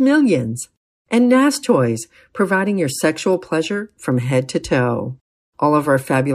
millions, and NAS Toys, providing your sexual pleasure from head to toe. All of our fabulous